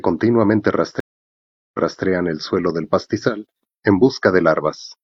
continuamente rastrean el suelo del pastizal, en busca de larvas.